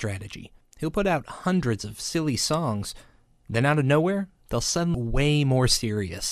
strategy. He'll put out hundreds of silly songs, then out of nowhere, they'll suddenly way more serious.